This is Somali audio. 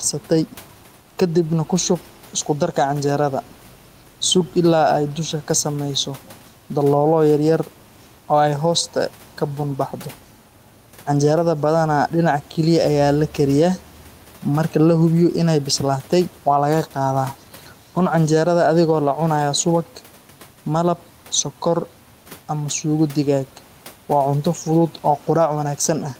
marsatay, kadibna ku shub isku darka canjeerada. Sug ilaa ay dusha ka samayso daloolo yaryar oo ay hoosta ka bun-baxdo. Canjeerada badanaa dhinac kaliya ayaa la kariyaa, marka la hubiyo inay bislaatay, waa la qaadayaa. Cun canjeerada adigoo la cunaya subag, malab, sokor, ama suugo digaag. Waa cunto fudud oo quraac wanaagsan ah.